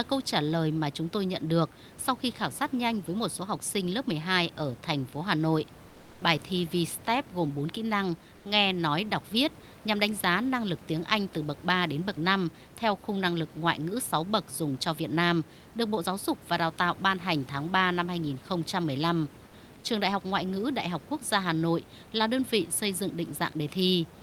câu trả lời mà chúng tôi nhận được sau khi khảo sát nhanh với một số học sinh lớp 12 ở thành phố Hà Nội. Bài thi VSTEP gồm 4 kỹ năng nghe, nói, đọc, viết nhằm đánh giá năng lực tiếng Anh từ bậc 3 đến bậc 5 theo khung năng lực ngoại ngữ 6 bậc dùng cho Việt Nam, được Bộ Giáo dục và Đào tạo ban hành tháng 3 năm 2015. Trường Đại học Ngoại ngữ Đại học Quốc gia Hà Nội là đơn vị xây dựng định dạng đề thi.